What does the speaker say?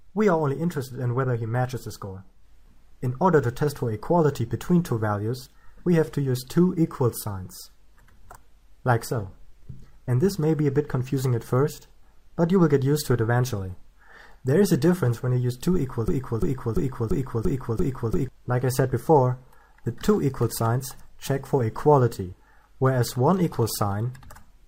we are only interested in whether he matches the score. In order to test for equality between two values, we have to use two equal signs. Like so. And this may be a bit confusing at first, but you will get used to it eventually. There is a difference when you use two equal Like I said before, the two equal signs check for equality, whereas one equal sign